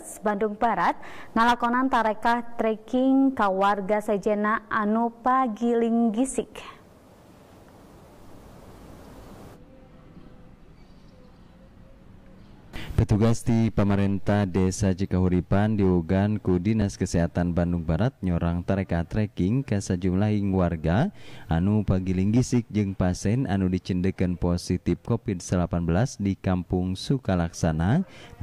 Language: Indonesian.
Bandung Barat, ngalakonan tarekah trekking kawarga sejena Anupa Giling gisik. Petugas di pemerintah Desa Cikahuripan diugan ku Dinas Kesehatan Bandung Barat nyorang tareka trekking ke sejumlah warga anu pagilinggisik jeng pasien anu dicendekan positif COVID-19 di Kampung Sukalaksana,